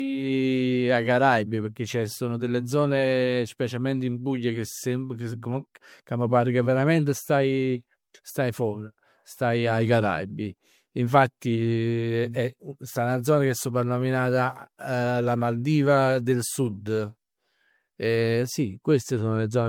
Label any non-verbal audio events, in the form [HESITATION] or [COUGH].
fuori [HESITATION] ai Caraibi, ceh perchè sono delle zone, specialmente in Puglia che sembr, ca m' pare che verament stai, [HESITATION] stai for, stai ai Caraibi. Infatti è è, [HESITATION] sta 'na zona che è soprannominata [HESITATION] la Maldiva del Sud. [HESITATION] Sì queste sono le zone